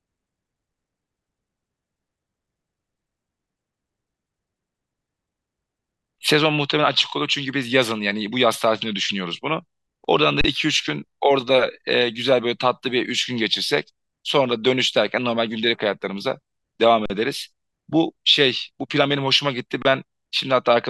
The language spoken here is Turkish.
Sezon muhtemelen açık olur çünkü biz yazın yani bu yaz tatilinde düşünüyoruz bunu. Oradan da iki üç gün orada e, güzel böyle tatlı bir 3 gün geçirsek sonra dönüş derken normal gündelik hayatlarımıza devam ederiz. Bu şey bu plan benim hoşuma gitti. Ben şimdi hatta